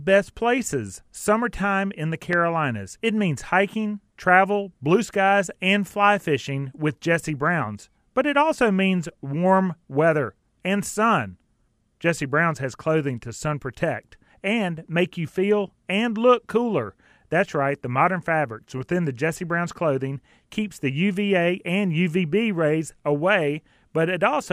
best places, summertime in the Carolinas. It means hiking, travel, blue skies, and fly fishing with Jesse Browns but it also means warm weather and sun. Jesse Brown's has clothing to sun protect and make you feel and look cooler. That's right, the modern fabrics within the Jesse Brown's clothing keeps the UVA and UVB rays away, but it also